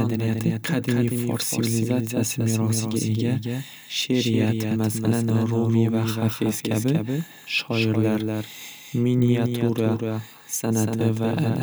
madaniyati qadimiy fors svilizatsiyasiga ega sheriyat masalan rumiy va xafez kabi shoirlar miniatura san'ati va